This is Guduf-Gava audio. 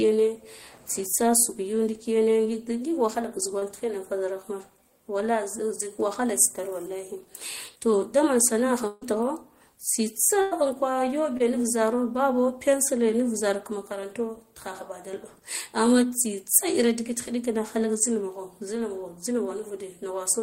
adike tsitsa sule yuwe ndikine ngik wahala zugwan tiginafa zarahmer wallahi wahala zai zik zik za wahala tsitsi wallahi to demen sanda kha witgho tsitsa unkwu yobe nv ziro ɓadalɓe amma tsitsa iri digit khidiƙina halok zil mugho zil mugho zil mugho nur ude nnugwasa